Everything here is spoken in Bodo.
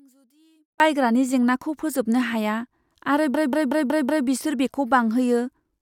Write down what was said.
जुदि बायग्रानि जेंनाखौ फोजोबनो हाया आरो बिसोर बेखौ बांहोयो,